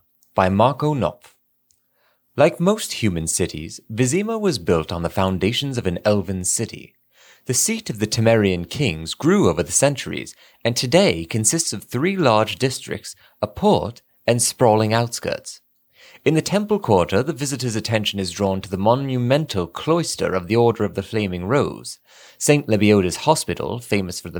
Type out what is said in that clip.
by Marco Knopf. Like most human cities, Vizima was built on the foundations of an elven city. The seat of the Temerian kings grew over the centuries, and today consists of three large districts, a port, and sprawling outskirts. In the temple quarter, the visitor's attention is drawn to the monumental cloister of the Order of the Flaming Rose. St. Lebioda's Hospital, famous for the